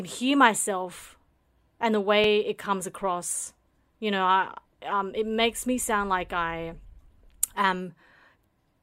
hear myself, and the way it comes across. You know, I, um, it makes me sound like I um,